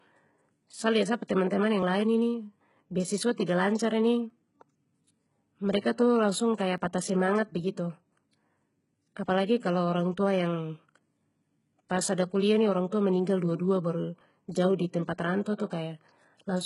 Sa lihat sa pu teman teman yang lain ini beasiswa tida lancar ini, mereka tu langsung kaya patah semangat begitu. Apalagi kalau orang tua yang, pas ada kuliah ni orang tua meninggal dua dua baru jauh di tempat rantau tu kaya, langsung